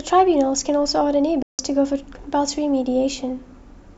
tribunals can also order neighbours to go for compulsory mediation